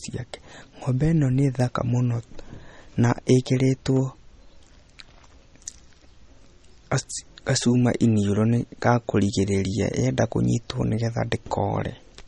ciake. Ng'ombe ĩno nĩ thaka mũno na ĩkĩrĩtwo gacuma iniũrũ, ga kũrigĩrĩria yenda kũnyitwonĩ getha ndĩkore.